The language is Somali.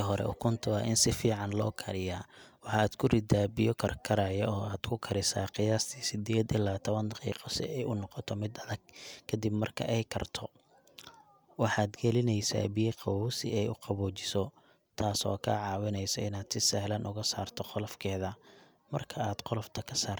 hore, ukunta waa in si fiican loo kariyaa. Waxaad ku riddaa biyo karkarayo oo aad ku karisaa qiyaastii sideed ilaa tawan daqiiqo si ay u noqoto mid adag. Kadib marka ay karto, waxaad gelinaysaa biyo qabow si ay u qaboojiso, taasoo kaa caawinaysa inaad si sahlan uga saarto qolofkeeda. Marka aad qolofta ka